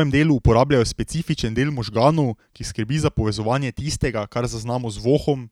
delu uporabljajo specifičen del možganov, ki skrbi za povezovanje tistega, kar zaznamo z vohom,